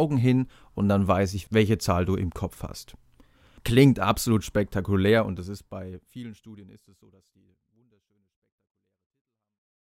Augen hin und dann weiß ich, welche Zahl du im Kopf hast. Klingt absolut spektakulär und das ist bei vielen Studien ist es so, dass die wunderschöne spektakuläre Titel haben.